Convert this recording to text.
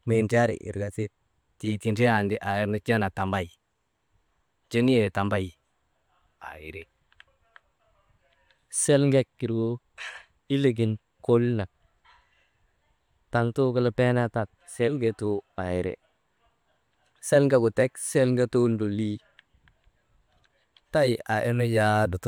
mii ndriyari, wirka ti tii tindriyandi, aa irnu jana tambay jeniyee tambay aa iri, selŋek irgu hillek gin kol nak, taŋtuu kelee beenaa tan selŋetuu aa iri, selŋegu tek, selŋetuu nu lolii, tay irnu jaa lutoo